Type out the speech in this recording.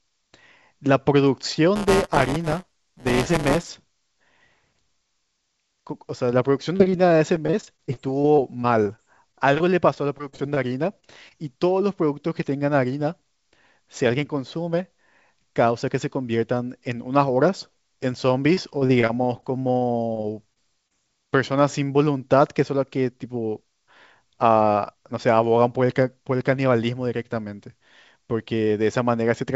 la producción de harina de ese mes co- O sea, la producción de harina de ese mes estuvo mal. Algo le pasó a la producción de harina y todos los productos que tengan harina, si alguien consume, causa que se conviertan en unas horas en zombies o digamos como personas sin voluntad que son las que tipo, ah, no sé, abogan por el, ca- por el canibalismo directamente, porque de esa manera se